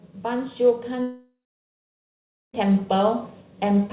Ban Siew San Temple and